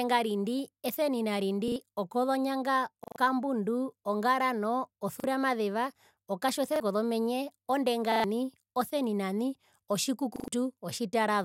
etengarindi, eseninarindi, okozonjanga, okambundu, ongaro, osusuramazeva, okatjose. Ondengani, oseninani, otjikukutu, otjitarazu.